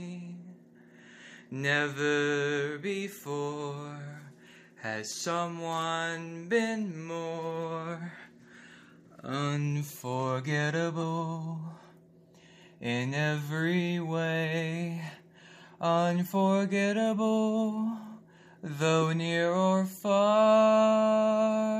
me. Never before has someone been more unforgettable in every way? Unforgettable, though near or far.